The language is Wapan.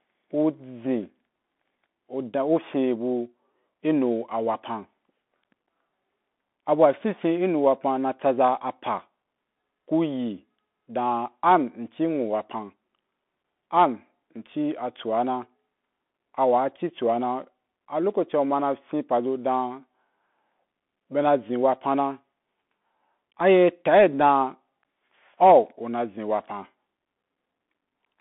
u zin u fyinbu i nu a wapan abu a fyinfyin i nu wapan na tsaza apa ku yi dan ama nci nwu wapan am mci tsu’a ra a wa ci tsu’a na a lococia u ma na fyin pa zun dan be na zin wapan na a ye ta’ì dan au ura zin wapan